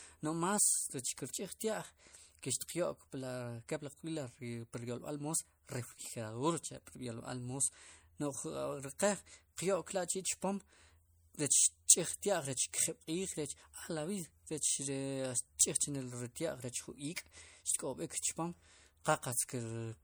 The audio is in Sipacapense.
más rech kirch'ij tya'j ke xtyo'k kepli qb'ij pri ryolb'al moos refrigeradora cha'pur yolb'al moos no'j ri qe qyo'k la'chi'chpom rech xtch'ij tya'j rech kjib'q'iij a la viid rech ri tch'ij nelo chri ty'aj rech jun iik' xtk'ob'ik chpom qa qatz kirmloj